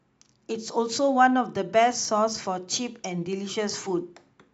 it's also one of the best source for cheap and delicious food